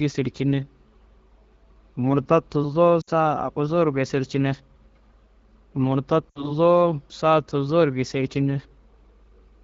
gêsercinne, murta tuzoo saa fôu ru